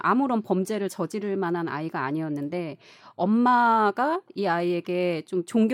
아무런 범죄를 저지를 만한 아이가 아니었는데 엄마가 이 아이에게 좀